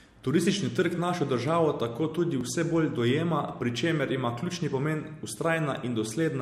Turistični trg našo državo tako tudi vse bolj dojema, pri čemer ima ključni pomen vztrajna in dosledna